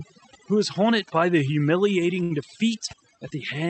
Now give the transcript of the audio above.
who is haunted by the humiliating defeat at the hands